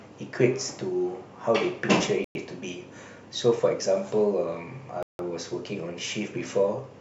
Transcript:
equates to how they picture it to be so for example um I was working on shift before